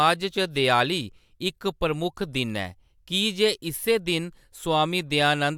च देआली इक प्रमुख दिन ऐ की जे इस्सै दिन स्वामी दयानंद